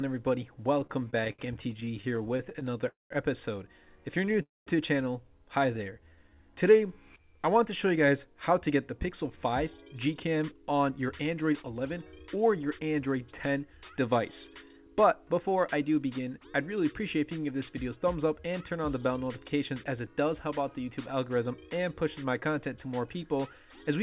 everybody? Welcome back, MTG here with another episode. If you're new to the channel, hi there. Today, I want to show you guys how to get the Pixel 5 Gcam on your Android 11 or your Android 10 device. But before I do begin, I'd really appreciate if you can give this video a thumbs up and turn on the bell notifications as it does help out the YouTube algorithm and pushes my content to more people as we